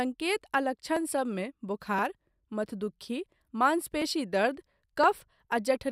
सङ्केत आ लक्षण सबमे बोखार, मथदुक्खी, मांसपेशी दर्द, कफ आ